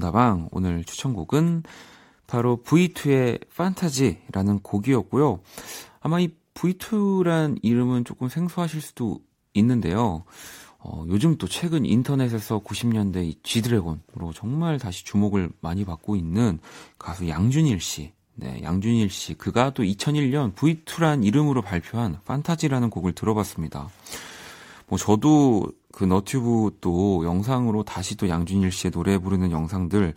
원다방 오늘 추천곡은 바로 V2의 판타지라는 곡이었고요. 아마 이 V2란 이름은 조금 생소하실 수도 있는데요. 어, 요즘 또 최근 인터넷에서 90년대 이 G드래곤으로 정말 다시 주목을 많이 받고 있는 가수 양준일 씨. 네, 양준일 씨. 그가 또 2001년 V2란 이름으로 발표한 판타지라는 곡을 들어봤습니다. 뭐 저도 그 너튜브 또 영상으로 다시 또 양준일 씨의 노래 부르는 영상들